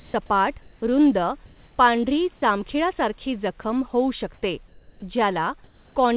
सपाट, रुंद, पांढरी, चामखीळा सारखी जखम होऊ शकते, ज्याला